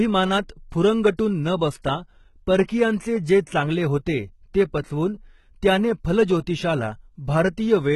स्वाभिमानांत फुरंगटून न बसतां परकियांचे जे चांगले होते ते पचवून त्यानें फलज्योतिषाला भारतीय